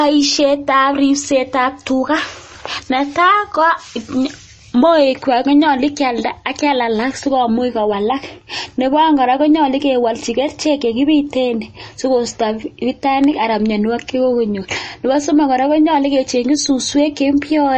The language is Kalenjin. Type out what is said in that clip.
Boishetab ribsetab tukaa, netaa ko moekwak konyolu kialda ak kial alak sikomuch kowalak, neboo oeng kora konyolu kewolchi kerichek chekibiten sikosto mitenik anan mionwokik chekokonyor, nebo somok kora konyolu kechengyi suswek chembioen